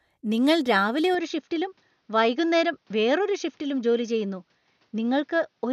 നിങ്ങൾ രാവിലെ ഒരു ഷിഫ്റ്റിലും വൈകുന്നേരം വേറൊരു ഷിഫ്റ്റിലും ജോലി ചെയ്യുന്നു! നിങ്ങൾക്ക്